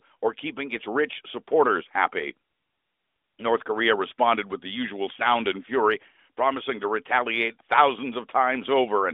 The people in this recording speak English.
or keeping its rich supporters happy. North Korea responded with the usual sound and fury, promising to retaliate thousands of times over and